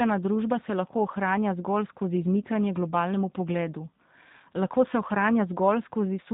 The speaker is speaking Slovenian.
družba se lahko ohranja zgolj skozi izmikanje globalnemu pogledu, lahko se ohranja zgolj skozi